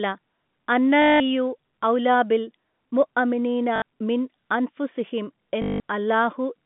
അന്നബിയ്യു ഔലാബിൽ മുഅമിനീന മിൻ അൻഫുസിഹിം അല്ലാഹു